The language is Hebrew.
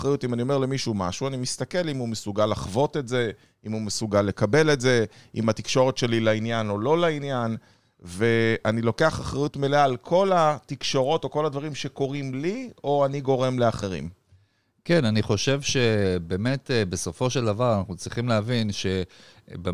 אחריות אם אני אומר למישהו משהו, אני מסתכל אם הוא מסוגל לחוות את זה, אם הוא מסוגל לקבל את זה, אם התקשורת שלי לעניין או לא לעניין, ואני לוקח אחריות מלאה על כל התקשורות או כל הדברים שקורים לי, או אני גורם לאחרים. כן, אני חושב שבאמת אה, בסופו של דבר אנחנו צריכים להבין שבמערכות